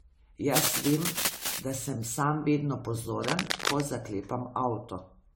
Jaz vem, da sem sam vedno pozoren, ko zaklepam avto.